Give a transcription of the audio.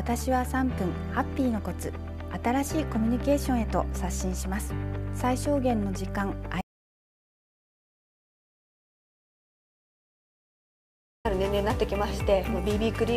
私は3分ハッピーのコツ新しいコミュニケーションへと刷新します最小限の時間アなる年齢になってきましてこの BB クリ